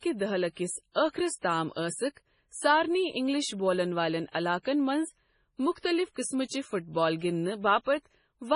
كہ دہلہِ کِس ٲخرس تام ٲسکھ سارنٕے انگلش بولَن والٮ۪ن علاقن منٛز مٗختلِف قٕسمٕچہِ فٗٹ بال گِندنہٕ باپت